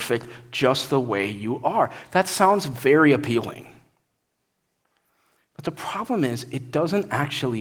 just the way you are. That sounds very appealing. But the problem is, it doesn't actually